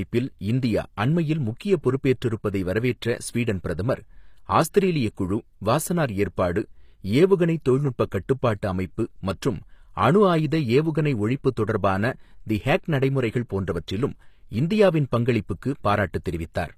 அமைப்பில் இந்தியா அண்மையில் முக்கியப் பொறுப்பெற்றிருப்பதை வரவேற்ற ஸ்வீடன் பிரதமர், ஆஸ்திரேலியா குழு, வாஸனார் ஏற்பாடு, ஏவுகணைத் தொழில்நுட்பக் கட்டுப்பாட்டு அமைப்பு மற்றும் அணுஆயுத ஏவுகணை ஒழிப்பு தொடர்பான தி ஹேக் நடைமுறைகள் போன்றவற்றிலும் இந்தியாவின் பங்களிப்புக்குப் பாராட்டு தெரிவித்தார்.